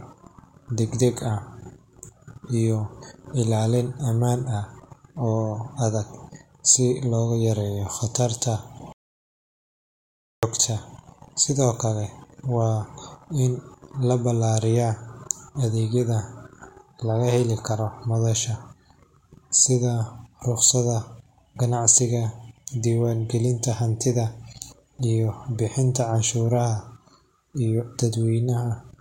degdeg ah iyo ilaalin ammaan oo adag si loo yareeyo khatarta xogta. Sidoo kale, waa in la balaariyaa adeegyada laga heli karo madasha, sida rukhsadaha ganacsiga, diiwaangelinta hantida, iyo bixinta canshuuraha si dadweynuhu